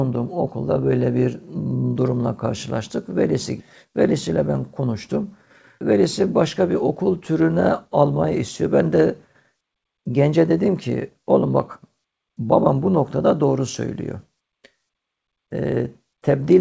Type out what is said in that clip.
bulunduğum okulda böyle bir durumla karşılaştık. Velisi Velisiyle ben konuştum. Velisi başka bir okul türüne almayı istiyor. Ben de gence dedim ki oğlum bak Babam bu noktada doğru söylüyor. E, ee, tebdilin